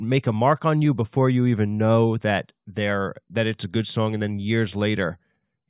make a mark on you before you even know that they're that it's a good song, and then years later,